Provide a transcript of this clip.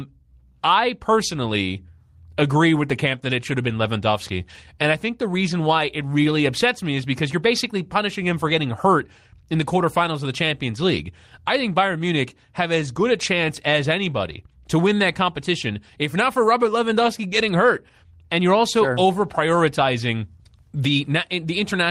I personally agree with the camp that it should have been Lewandowski. And I think the reason why it really upsets me is because you're basically punishing him for getting hurt in the quarterfinals of the Champions League. I think Bayern Munich have as good a chance as anybody to win that competition if not for Robert Lewandowski getting hurt. And you're also sure. over prioritizing the the international